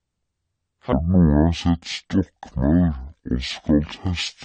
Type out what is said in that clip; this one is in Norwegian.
Har du noen gang sett stokkmaur, også kalt